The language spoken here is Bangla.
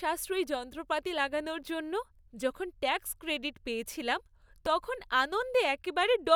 সাশ্রয়ী যন্ত্রপাতি লাগানোর জন্য যখন ট্যাক্স ক্রেডিট পেয়েছিলাম তখন আনন্দে একেবারে